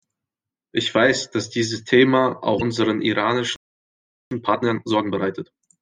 Ich weiß, dass dieses Thema auch unseren iranischen Partnern Sorgen bereitet.